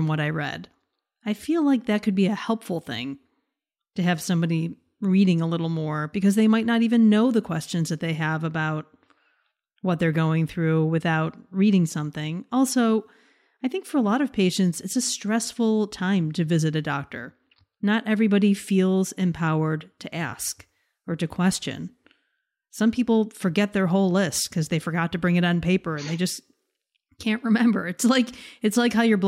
what I read. I feel like that could be a helpful thing to have somebody reading a little more because they might not even know the questions that they have about what they're going through without reading something. Also, I think for a lot of patients, it's a stressful time to visit a doctor. Not everybody feels empowered to ask or to question. Some people forget their whole list because they forgot to bring it on paper and they just can't remember. It's like it's like how your